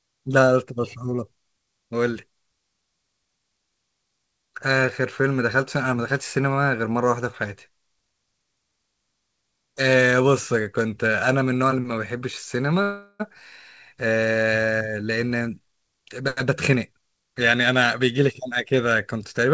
لا لا ترشحه لك قول لي اخر فيلم دخلت انا ما دخلتش السينما غير مرة واحدة في حياتي آه بص كنت انا من النوع اللي ما بحبش السينما آه لان ب- بتخنق يعني انا بيجي لي خناقه كده كنت تقريبا